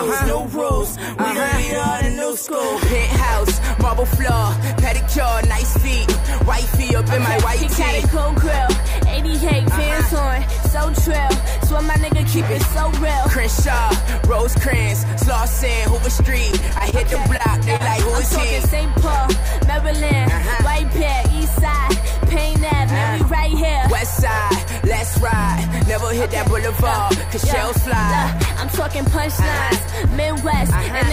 uh-huh. new rules. We uh-huh. the leader of the new school. Penthouse, marble floor, pedicure. keep it so real. Crenshaw, Rosecrans, Slauson, Hoover Street. I hit okay. the block, they like who I'm talking St. Paul, Maryland, uh -huh. White Bear, East Side, Payne Ave, uh -huh. we uh-huh. right here. West Side, let's ride. Never hit okay. that boulevard, uh, cause yeah. shells fly. Uh, I'm talking uh-huh. punchlines, -huh. Midwest, uh-huh. and